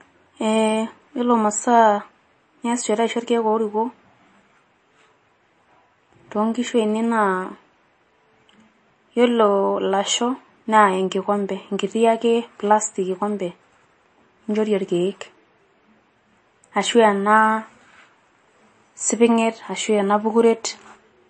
Iyiolo masaa niasishore aisho irkeek ooruko to nkishu ainei naa iyiolo lasho naa enkikombe enkiti ake plastic kikombe ninjorie irkeek ashu ena siping'et ashu ena pukuret